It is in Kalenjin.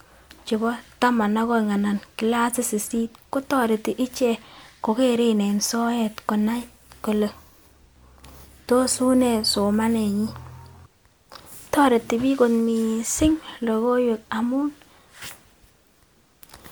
chebo taman ak oeng anan kilasit sisit kotoreti ichek kokeren en soet konai kole tos unee somanenyin. Toreti bik kot missing lokoiwek amun